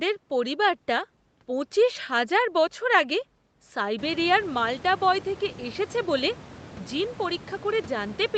পরিবারটা পঁচিশ হাজার বছর আগে সাইবেরিয়ার মাল্টা বয় থেকে এসেছে বলে জিন পরীক্ষা করে জানতে